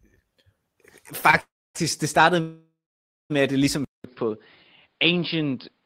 faktisk, det startede med, at det ligesom søgte på ancient øh, history.